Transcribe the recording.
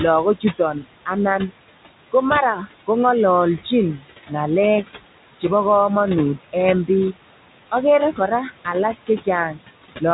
lagochuton anan ko mara kongalalchin ngalek chebo kamanut en biy. Akere kora alak che chang